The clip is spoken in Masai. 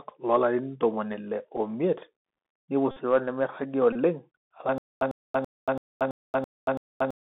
loolarin ntomoni ile oimiet nepuo sipitali nemeiragi oleng alang